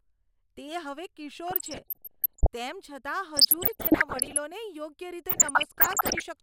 તે હવે કિશોર છે, તેમ છતાં હજુય તેના વડીલોને યોગ્ય રીતે નમસ્કાર કરી શકતો